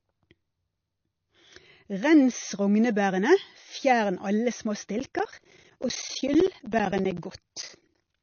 Rens rognebærene , fjern alle små stilker og skyll bærene godt.